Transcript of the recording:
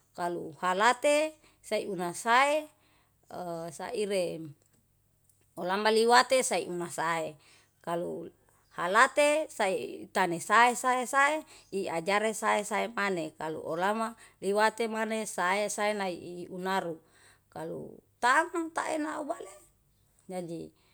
Kalu halate sauna sae, e saire olama liwate sai una sae kalu halate sai tane sae sae sae iajari sae-sae maneh kalo olama liwate maneh sae-sae nai unaru kalu tam taena ubale jadi